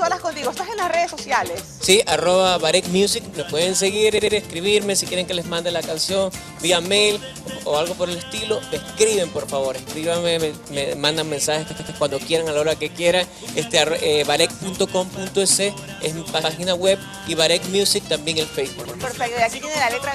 solas contigo. ¿Estás en las redes sociales? Sí, arroba Barek Music. Nos pueden seguir, escribirme si quieren que les mande la canción vía mail o, algo por el estilo. Escriben, por favor. Escríbanme, me, mandan mensajes cuando quieran, a la hora que quieran. Este, eh, es mi página web y Barek Music también el Facebook. Perfecto, y aquí tiene la letra de